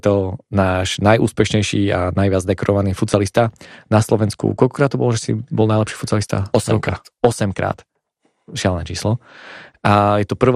to náš najúspešnejší a najviac dekorovaný futsalista na Slovensku. Koľkokrát to bolo, že si bol najlepší futsalista? 8 krát. Šialené číslo. A je to prvá,